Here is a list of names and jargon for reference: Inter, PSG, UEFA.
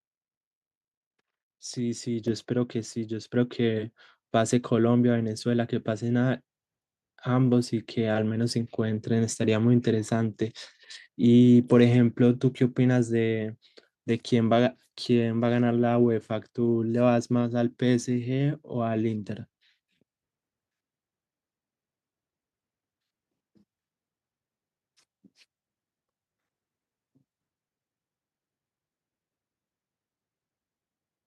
Sí, sí, yo espero que sí, yo espero que pase Colombia, Venezuela, que pasen a ambos y que al menos se encuentren, estaría muy interesante. Y por ejemplo, ¿tú qué opinas de, de quién va, a ga- quién va a ganar la UEFA? ¿Tú le vas más al PSG o al Inter?